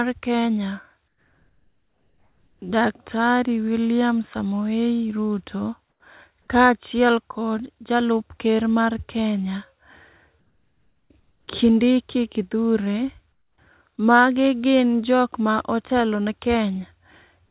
Kenya. Daktari Wiliam Samoei Ruto kachiel kod jalup ker mar Kenya Kindiki Kithure. Magi gin jok ma otelone Kenya